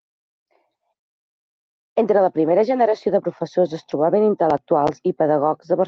Entre la primera generació de professors es trobaven Intel·lectuals i pedagogs de